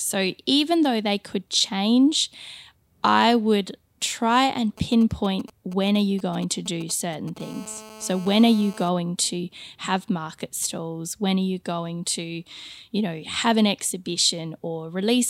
So even though they could change, I would try and pinpoint when are you going to do certain things? So when are you going to have market stalls? When are you going to, you know, have an exhibition or release